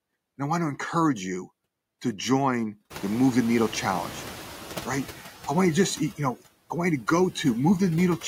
and I want to encourage you to join the Move the Needle Challenge, right? I want you to just, you know, I want you to go to